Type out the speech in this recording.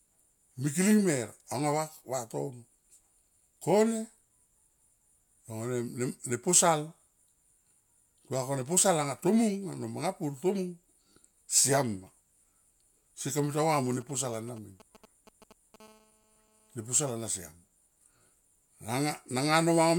Mikiling mer anga vatono kone long vanem ne posal tu va kona ne posal anga tomung ano mang pur to mung siam ma se kamita va mo ne posal ana min ne posal ana siam nanga, nanga no manga